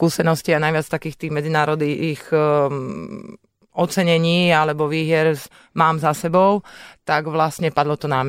skúseností a najviac takých tých medzinárodných um, ocenení alebo výhier mám za sebou, tak vlastne padlo to na